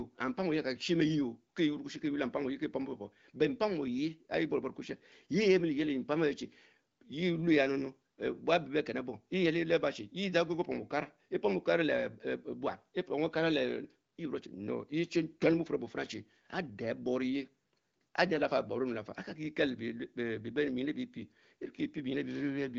and mpam oye akakie onimetchoo kilynom ekutuan lee mpam ove kie pom bey poran, mpamoyich arh le bovie kubushi aha yeu miele Vele en yie weчапили mpan wabe bekene bom, edza kokie pom okara, epomu okana lebuan epom okara le, te me chhi no, yeh tuentuen erumn le bufurr ebu fina chie ade aré bonye, ade aree latal aborinu lafal akelkieye benyin ebieriepie, yie pie benyin ebee